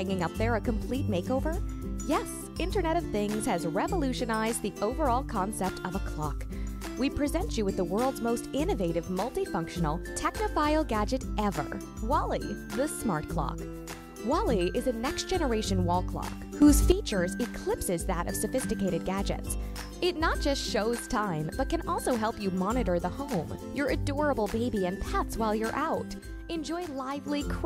hanging up there a complete makeover? Yes, Internet of Things has revolutionized the overall concept of a clock we present you with the world's most innovative multifunctional technophile gadget ever Walley, the smart clock. Walley is a next-generation wall clock whose features eclipses that of sophisticated gadgets. It not just shows time, but can also help you monitor the home, your adorable baby and pets while you're out. Enjoy lively,